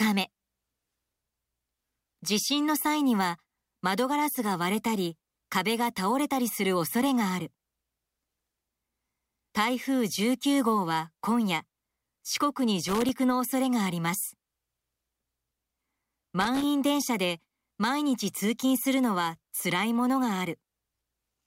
日目。地震の際には窓ガラスが割れたり壁が倒れたりする恐れがある。台風19号は今夜四国に上陸の恐れがあります。満員電車で毎日通勤するのは辛いものがある。